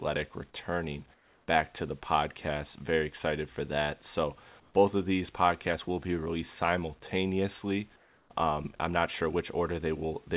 Athletic returning back to the podcast. Very excited for that. So, both of these podcasts will be released simultaneously. Um, I'm not sure which order they will they